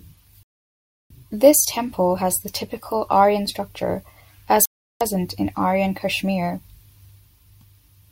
This temple has the typical Aryan structure as present in Aryan Kashmir.